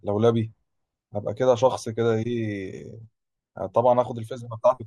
لولبي هبقى كده شخص كده ايه طبعا هاخد الفيزياء بتاعته